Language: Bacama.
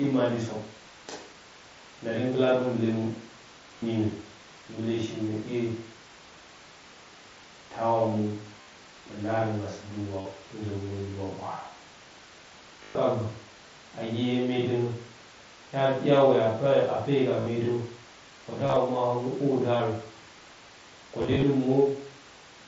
i mandyi som hhɨh nadɨ nggilagə mbale mingɨn, mbale shingɨn nə ‘ye tawa mwo na naarəna sɨlɨ ndɨwa, ndɨwa nzə murə nzə ɓwaara tə agə, nagi hye meetənə hya woyo a peyo ka meetə kota humwa həmɨ hwodarə kote dɨ mwo